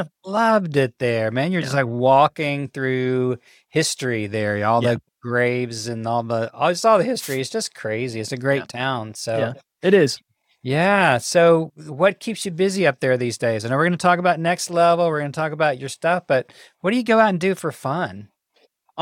Loved it there, man. You're just like walking through history there, all Yeah. the graves and all the, all- it's all the history. It's just crazy. It's a Yeah. great town. So, Yeah. It is. yeah. So, what keeps you busy up there these days? I know we're going to talk about next level. We're going to talk about your stuff, but what do you go out and do for fun?